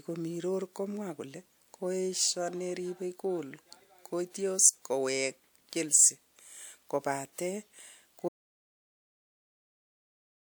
ko Mirror komwae kole koesio neribe goal Courtois kowek chelsea, kopaten Barcelona